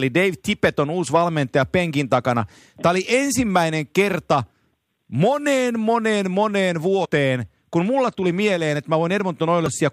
eli Dave Tippett on uusi valmentaja penkin takana. Tämä oli ensimmäinen kerta moneen, moneen, moneen vuoteen, kun mulla tuli mieleen, että mä voin Edmonton Oilersia